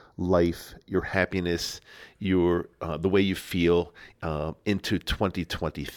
life, your happiness, your uh, the way you feel uh, into 2023.